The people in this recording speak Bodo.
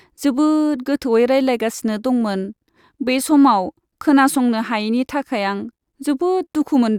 जोबोद गोथौवै रायज्लायगासिनो दंमोन, बे समाव खोनासंनो हायैनि थाखाय आं जोबोद दुखु